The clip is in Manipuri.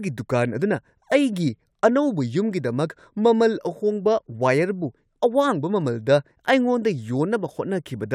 ꯗꯨꯀꯥꯟ ꯑꯗꯨꯅ ꯑꯩꯒꯤ ꯑꯅꯧꯕ ꯌꯨꯝꯒꯤꯗꯃꯛ ꯃꯃꯜ ꯑꯍꯣꯡꯕ ꯋꯥꯌꯔꯕꯨ ꯑꯋꯥꯡꯕ ꯃꯃꯜꯗ ꯑꯩꯉꯣꯟꯗ ꯌꯣꯟꯅꯕ ꯍꯣꯠꯅꯈꯤꯕꯗ